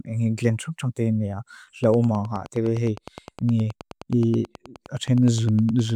engi glientrúk tung tímia lau maunga. Tébe hí engi atá híni